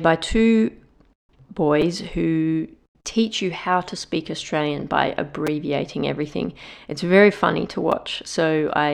by two boys who teach you how to speak Australian by abbreviating everything. It's very funny to watch, so I